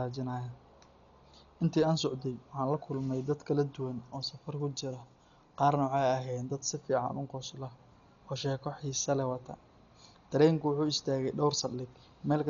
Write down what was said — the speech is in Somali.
daajinaya. Intii aan socday, waxaan la kulmay dad kala duwan oo safar ku jira, qaarna waxay ahaayeen dad si fiican u qosla oo sheeko xiiso leh wata. Tarenku wuxuu istaagay dhowr saldhig, meel